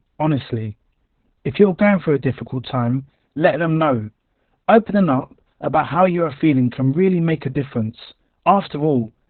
honestly. If you're going through a difficult time, let them know. Opening up about how you are feeling can really make a difference. After all,